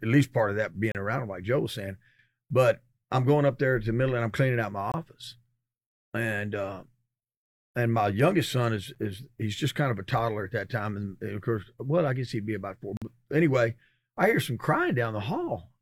at least part of that being around them, like Joe was saying. But I'm going up there to the middle and I'm cleaning out my office. And, uh, and my youngest son is, is he's just kind of a toddler at that time. And, and of course, well, I guess he'd be about four. But anyway, I hear some crying down the hall.